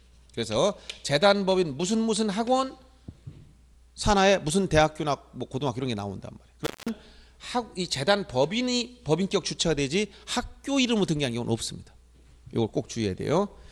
그래서 재단법인 무슨 무슨 학원 산하에 무슨 대학교나 뭐 고등학교 이런 게 나온단 말이에요 그러면 학, 이 재단 법인이 법인격 주체가되지 학교 이름으로 등기한 경우는 없습니다. 이걸 꼭 주의해야 돼요.